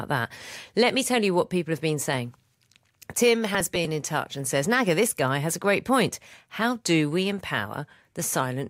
that. Let me tell you what people have been saying. Tim has been in touch and says, Naga, this guy has a great point. How do we empower the silent